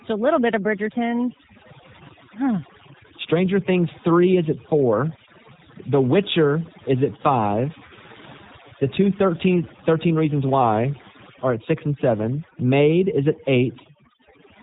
a little bit of Bridgerton. Stranger Things three is at four. The Witcher is at five. The two 13, 13 Reasons Why are at six and seven. Maid is at eight.